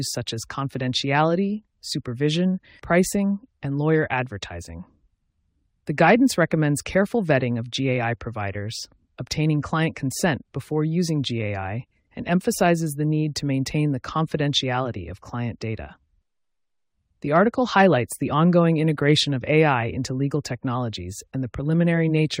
such as confidentiality, supervision, pricing, and lawyer advertising. The guidance recommends careful vetting of GAI providers, obtaining client consent before using GAI, and emphasizes the need to maintain the confidentiality of client data. The article highlights the ongoing integration of AI into legal technologies and the preliminary nature